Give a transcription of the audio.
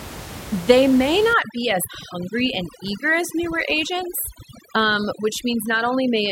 they may not be as hungry and eager as newer agents, um, which means not only may